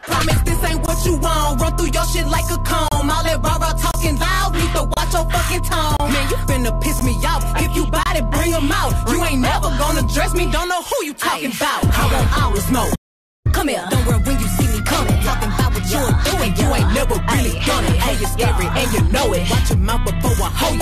Promise this ain't what you want. Run through your shit like a watch your fucking tone. Man, you finna piss me off. If you buy it, bring them out. You ain't never gonna dress me, don't know who you talking about. I want hours smoke. Come here, don't worry when you see me coming. Talking about what you're doing, you ain't never really done it. Hey, you scary and you know it. Watch your mouth before I hold